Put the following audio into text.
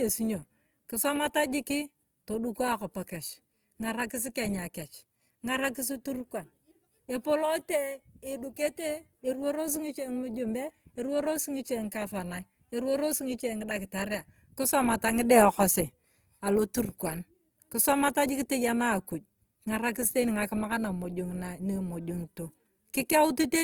ng'esi ng'o kisomata jikii toduku akop kech king'arakasi kenya kech kangara kisi turkan. epolote edukete eroworosi ng'iche ng'imujembe e, eruwolosing'che ng'agavanae eruworosi ng'iche ng'idakitania kisomata ng'idae kosi. aloturkan. kisomata jik toyanae akuj king'arakasi teni ng'akimak namojong na naemojongito kikeutu tani